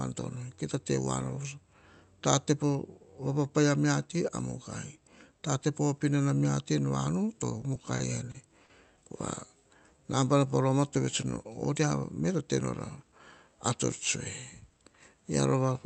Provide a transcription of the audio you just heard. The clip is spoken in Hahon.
madono. Kita tevoa no pa voso tate pa, vapapai a mia ti a mukai, tate pa op inana mia ti en vanu, to mukai ene. Po va, nabana pa romana to vets nor. Oria me to tenor or tsor tsoe. Oyia rova,